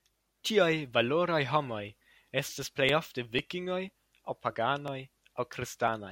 Tiuj "valoraj homoj" estis plejofte vikingoj, aŭ paganoj aŭ kristanaj.